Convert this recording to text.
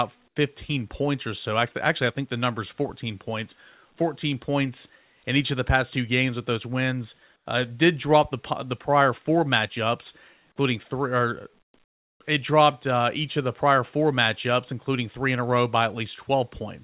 15 points or so. Actually, actually, I think the number's 14 points. 14 points in each of the past two games with those wins. Uh, did drop the the prior four matchups, including three. Or it dropped uh, each of the prior four matchups, including three in a row by at least 12 points. So